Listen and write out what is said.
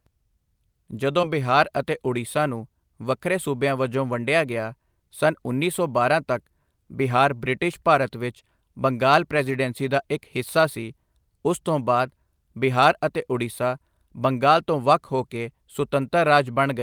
ਜਦੋਂ ਬਿਹਾਰ ਅਤੇ ਉੜੀਸਾ ਨੂੰ ਵੱਖਰੇ ਸੂਬਿਆਂ ਵਜੋਂ ਵੰਡਿਆ ਗਿਆ ਸੰਨ ਉੱਨੀ ਸੌ ਬਾਰਾਂ ਤੱਕ ਬਿਹਾਰ ਬ੍ਰਿਟਿਸ਼ ਭਾਰਤ ਵਿੱਚ ਬੰਗਾਲ ਪ੍ਰੈਜ਼ੀਡੈਂਸੀ ਦਾ ਇੱਕ ਹਿੱਸਾ ਸੀ ਉਸ ਤੋਂ ਬਾਅਦ ਬਿਹਾਰ ਅਤੇ ਉੜੀਸਾ ਬੰਗਾਲ ਤੋਂ ਵੱਖ ਹੋ ਕੇ ਸੁਤੰਤਰ ਰਾਜ ਬਣ